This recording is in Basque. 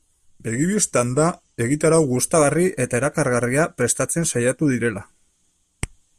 Begi bistan da egitarau gustagarri eta erakargarria prestatzen saiatu direla.